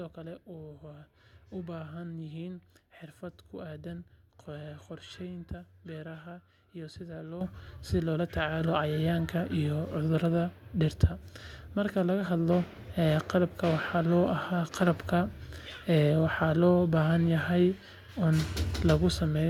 baahan yihiin xirfad ku aaddan qorsheynta beeraha iyo sida loola tacaalo cayayaanka iyo cudurrada dhirta. Marka laga hadlayo qalabka waxaa loo baahan yahay ul lagu sameeyo